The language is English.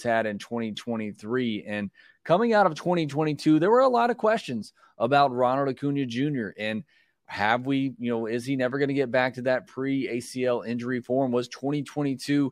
had in 2023. And coming out of 2022, there were a lot of questions about Ronald Acuna Jr. and have we, you know, is he never going to get back to that pre ACL injury form? Was 2022